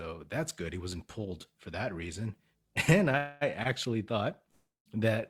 So that's good. He wasn't pulled for that reason. And I actually thought that